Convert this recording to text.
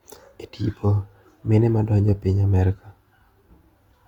E tipo: Mine ma donjo piny Amerka.